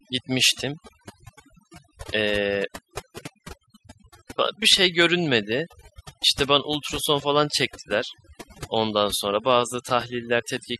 gitmiştim. E, Bir şey görünmedi. İşte ben ultrason falan çektiler. Ondan sonra bazı tahliller, tetkikler